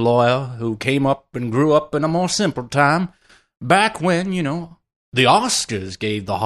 lawyer who came up and grew up in a more simple time, back when, you know, the Oscars gave the